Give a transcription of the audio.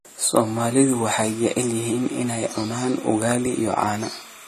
Soomaalidu waxay jecel yihiin inay cunaan ugaali iyo caano